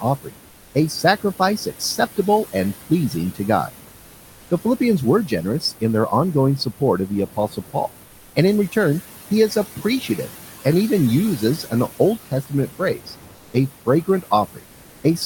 offering, a sacrifice acceptable and pleasing to God. The Philippians were generous in their ongoing support of the Apostle Paul, and in return, he is appreciative and even uses an Old Testament phrase, a fragrant offering, a sacrifice